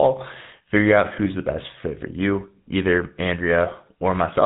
call, figure out who's the best fit for you, either Andrea or myself,